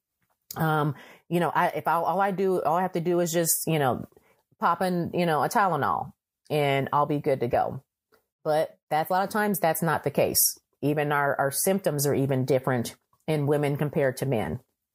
um, you know, I, if I, all I do, all I have to do is just, you know, pop in, you know, a Tylenol and I'll be good to go. But that's a lot of times that's not the case. Even our, our symptoms are even different in women compared to men.